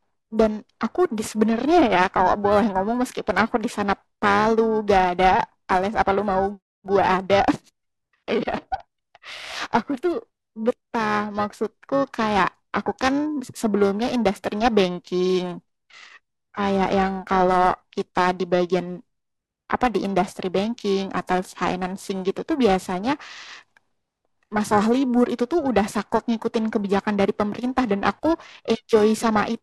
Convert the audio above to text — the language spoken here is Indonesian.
Dan aku di sebenarnya ya kalau boleh ngomong meskipun aku di sana Palu gak ada alias apa lu mau gua ada. Iya. Aku tuh betah maksudku kayak aku kan sebelumnya industrinya banking. Kayak yang kalau kita di bagian apa di industri banking atau financing gitu tuh biasanya masalah libur itu tuh udah saklek ngikutin kebijakan dari pemerintah dan aku enjoy sama